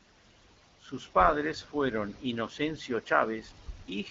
Sus padres fueron Inocencio Chávez y